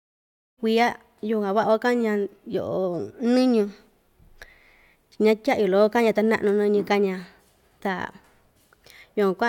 uñi kumi kuiya yukuan vaꞌa kuakaña yoꞌo nɨñɨ ñaa tyaꞌyu loko kaña ta naꞌnu kaña ta yukun